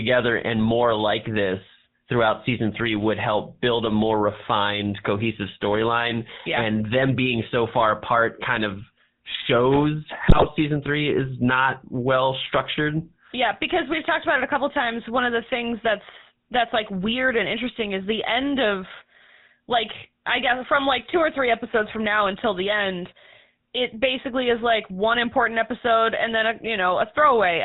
together and more like this throughout season three would help build a more refined, cohesive storyline. Yeah. And them being so far apart kind of shows how season three is not well structured. Yeah, because we've talked about it a couple times. One of the things that's that's like weird and interesting is the end of like I guess from like two or three episodes from now until the end it basically is like one important episode and then a you know a throwaway